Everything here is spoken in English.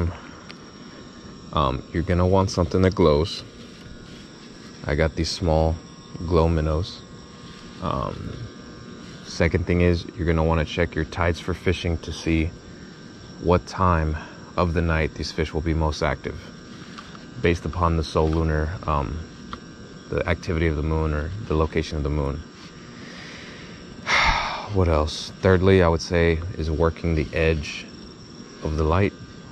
Um, you're going to want something that glows. I got these small glow minnows. Um, second thing is you're going to want to check your tides for fishing to see what time of the night these fish will be most active based upon the solunar, um, the activity of the moon or the location of the moon. what else? Thirdly, I would say is working the edge of the light